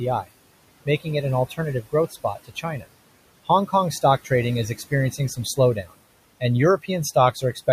FDI, making it an alternative growth spot to China. Hong Kong stock trading is experiencing some slowdown, and European stocks are expected